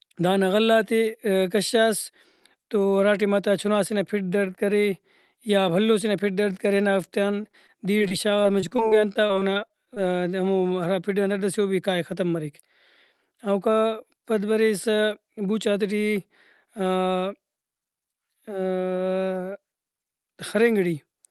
دانا غلہ غاتے کشاس تو ہرا ٹائماتا چُناسنا پھڈ دڑد یا بھلوسے نا پھڈ دڑد کرےہنافتیان دیر ٹی شاغامچہ کُنگ ایہان تہ اونا ہمو ہرا پھڈ ئنا دڑد سے او بھی کائک ختم مریک اوکا پد بریسہ بوچاتے ٹی خرین گرڑی